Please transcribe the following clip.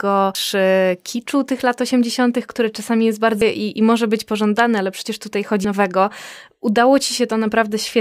też e, kiczu tych lat 80., który czasami jest bardzo i, i może być pożądany, ale przecież tutaj chodzi nowego. Udało ci się to naprawdę